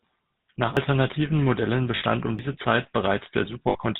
Nach alternativen Modellen bestand um diese Zeit bereits der Superkontinent